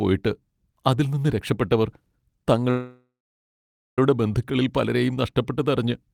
മുങ്ങിപ്പോയിട്ട് അതിൽനിന്ന് രക്ഷപ്പെട്ടവർ തങ്ങളുടെ ബന്ധുക്കളിൽ പലരെയും നഷ്ടപ്പെട്ടതറിഞ്ഞ്